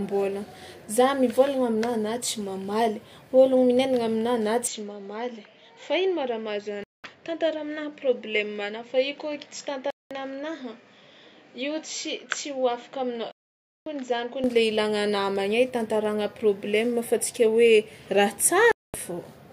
Za mivôlagna aminà anà tsy mamaly, ôlo minainana aminà anà tsy mamaly, fa ino moa raha mahazo Tantara aminahy problème anà fa i koa k- tsy tantaraina aminaha, io tsy tsy ho afaka aminà, kony zany koa le ilagna namagna itantaragna problème fa tsy ke hoe raha tsara fao.